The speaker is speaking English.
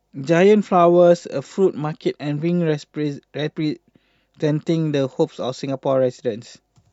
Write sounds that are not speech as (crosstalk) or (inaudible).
giant flowers a fruit market and rings (unintelligible) representing the hopes of Singapore residents